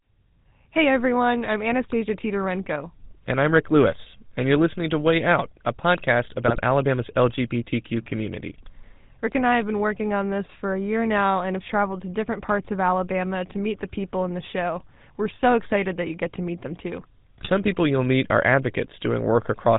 Hey everyone, I'm Anastasiya Titarenko. And I'm Rick Lewis, and you're listening to Way Out, a podcast about Alabama's LGBTQ community. Rick and I have been working on this for a year now and have traveled to different parts of Alabama to meet the people in the show. We're so excited that you get to meet them too. Some people you'll meet are advocates doing work across